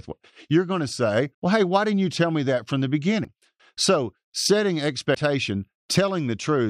you're going to say, well, hey, why didn't you tell me that from the beginning? So, setting expectation, telling the truth,